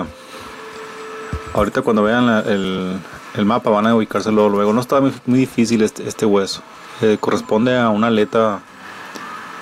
Ahorita cuando vean el, el mapa van a ubicarse luego. No está muy, difícil este, este hueso. Eh, corresponde a una aleta,